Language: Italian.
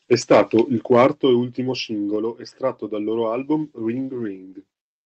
È stato il quarto e ultimo singolo estratto dal loro album "Ring Ring".